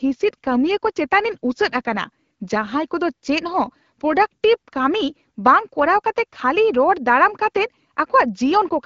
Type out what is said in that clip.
ᱦᱚᱭᱦᱤᱸᱥᱤᱫ ᱠᱟᱹᱢᱤᱭᱟᱹ ᱠᱚ ᱪᱮᱛᱟᱱᱤᱧ ᱩᱥᱟᱹᱫ ᱟᱠᱟᱱᱟ, ᱡᱟᱦᱟᱸᱭ ᱠᱚᱫᱚ ᱪᱮᱫᱦᱚᱸ ᱯᱨᱳᱰᱟᱠᱴᱤᱵᱷ ᱠᱟᱹᱢᱤ ᱵᱟᱝ ᱠᱚᱨᱟᱣ ᱠᱟᱛᱮ ᱠᱷᱟᱹᱞᱤ ᱨᱚᱲ ᱫᱟᱨᱟᱢ ᱠᱟᱛᱮᱜ ᱟᱠᱚᱣᱟᱜ ᱡᱤᱭᱚᱱ ᱠᱚ